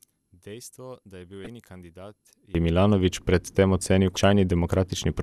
Dejstvo, da je bil edini kandidat, je Milanović pred tem ocenil običajni demokratični